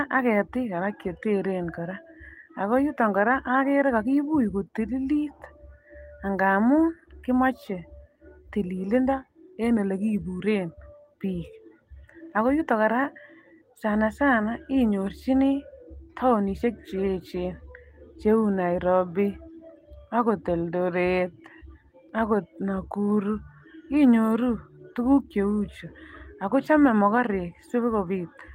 ak Ketik Koraa cheteren Koraa, ako yuton Koraa okere kokibuch kotililit angamun kimoche tililindo en olekiburen bik. Ako yuton Koraa sana sana inyorchinii townishek cheyechen cheu Nairobi ako Eldoret akot Nakuru inyoruu tukuk cheu chuu ako chome mokorek sikopit